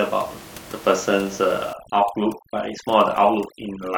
about the person's outlook but it's more of the outlook in